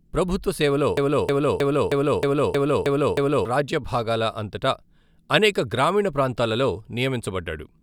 ప్రభుత్వ సేవలో రాజ్యభాగాల అంతటా అనేక గ్రామీణ ప్రాంతాలలో నియమించబడ్డాడు,